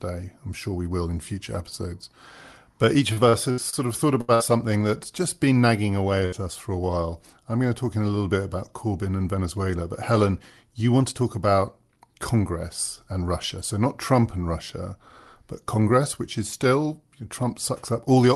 today. I'm sure we will in future episodes. But each of us has sort of thought about something that's just been nagging away at us for a while. I'm going to talk in a little bit about Corbyn and Venezuela, but Helen, you want to talk about Congress and Russia. So, not Trump and Russia, but Congress, which is still, Trump sucks up all the